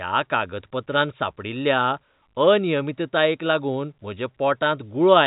ह्या कागदपत्रांत सांपडिल्ल्या अनियमीततायेंक लागून म्हज्या पोटांत गुळो